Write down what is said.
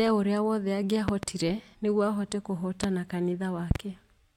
o ũrĩa wothe angĩahotire nĩguo ahote kũhotana kanitha wake